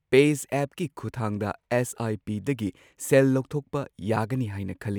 ꯄꯦꯖꯦꯞꯀꯤ ꯈꯨꯊꯥꯡꯗ S I ꯄꯤꯗꯒꯤ ꯁꯦꯜ ꯂꯧꯊꯣꯛꯄ ꯌꯥꯒꯅꯤ ꯍꯥꯏꯅ ꯈꯜꯂꯤ꯫